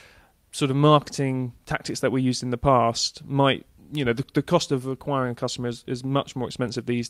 sort of marketing tactics that we used in the past might, you know, the, the cost of acquiring a customer is, is much more expensive these